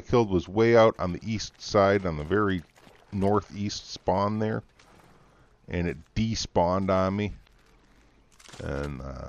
killed was way out on the east side, on the very northeast spawn there. And it despawned on me and uh,